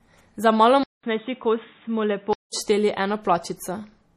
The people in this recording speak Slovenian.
Za malo močnejši kos smo lepo odšteli eno plačico.